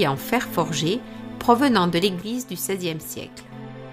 en fer forgé provenant de l'église du XVIe siècle.